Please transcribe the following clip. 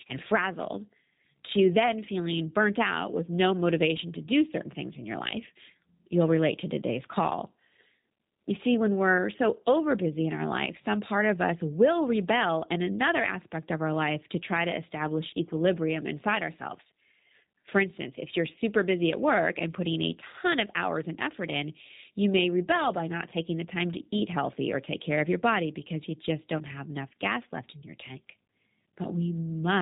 and frazzled to then feeling burnt out with no motivation to do certain things in your life, you'll relate to today's call. You see, when we're so over busy in our life, some part of us will rebel in another aspect of our life to try to establish equilibrium inside ourselves. For instance, if you're super busy at work and putting a ton of hours and effort in, you may rebel by not taking the time to eat healthy or take care of your body because you just don't have enough gas left in your tank. But we must,